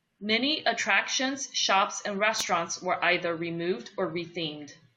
Many attractions, shops, and restaurants were either removed or rethemed.